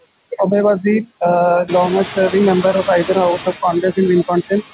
Obey was the longest-serving member of either house of Congress in Wisconsin's